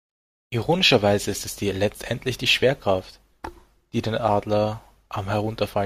Ironischerweise ist es letztendlich die Schwerkraft, die den Adler am Herunterfallen